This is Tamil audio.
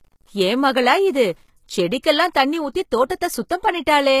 என் மகளா இது, செடிக்கு எல்லாம் தண்ணி ஊத்தி தோட்டத்தை சுத்தம் பண்ணிட்டாளே!